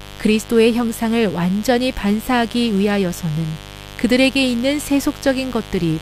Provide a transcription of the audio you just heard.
그리스도의 형상을 완전히 반사하기 위하여서는 그들에게 있는 세속적인 것들이